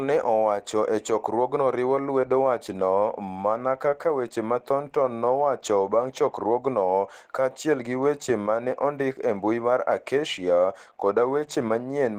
ne owacho e chokruogno riwo lwedo wachno, mana kaka weche ma Thornton nowacho bang' chokruogno, kaachiel gi weche ma ne ondik e mbui mar Acacia, koda weche manyien